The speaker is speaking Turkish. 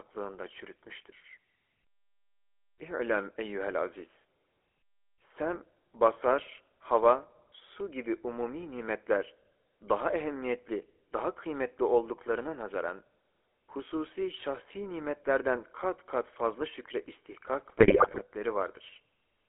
bataklığında çürütmüştür. İ'lem eyyuhel aziz! Sem, basar, hava, su gibi umumi nimetler daha ehemmiyetli, daha kıymetli olduklarına nazaran hususi şahsi nimetlerden kat kat fazla şükre istihkak ve liyakatleri vardır.